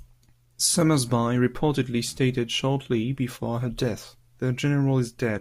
Summersby reportedly stated shortly before her death: The General is dead.